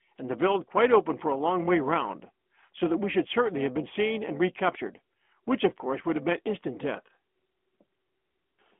and the veld quite open for a long way round, so that we should certainly have been seen and recaptured, which of course would have meant instant death.